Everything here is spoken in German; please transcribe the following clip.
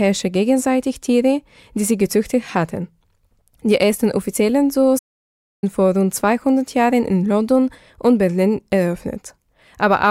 Herrscher gegenseitig Tiere, die sie gezüchtet hatten. Die ersten offiziellen Zoos vor rund 200 Jahren in London und Berlin eröffnet. Aber